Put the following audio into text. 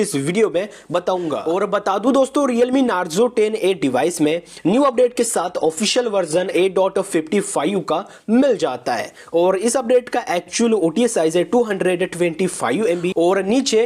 इस वीडियो में बताऊंगा होगा और बता दूं दोस्तों Realme Narzo 10A डिवाइस में न्यू अपडेट के साथ ऑफिशियल वर्जन 8.55 का मिल जाता है और इस अपडेट का एक्चुअल ओटीएस साइज है 225 MB और नीचे